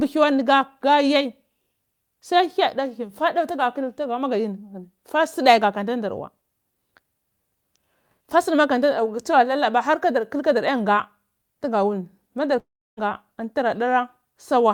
mbihiwa ni ga oai sa mu tuga ka sudai kasuni ma gu stwi a lalaba kur kadar yan nga duga mul ni madar nga antudadara sa